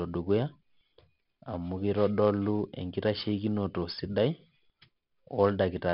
dukuya, amu keitodolu enkitasheikinoto sidai , ooldakitarini